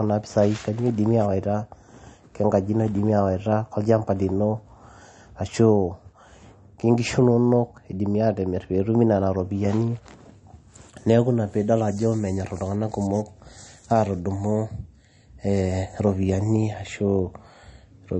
kuna pisai kanyioo idimi awaita kenkaji ino idimi awaita kenkaji ino idimi awaita kolchamba lino ashu kenkishu inonok idimi atimirr peetumi nena ropiyiani neeku ina piidol ajo menyorr iltung'anak kumok atudumu ee iropiyiani ashu